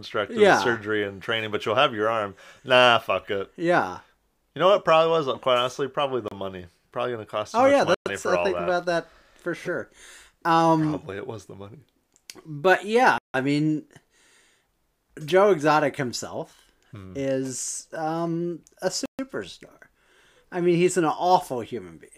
reconstructive yeah. surgery and training, but you'll have your arm. Nah, fuck it. Yeah. You know what? Probably was quite honestly probably the money. Probably going to cost. Too oh yeah, that's I think that. about that for sure. Um, probably it was the money. But yeah, I mean, Joe Exotic himself hmm. is um, a superstar. I mean, he's an awful human being.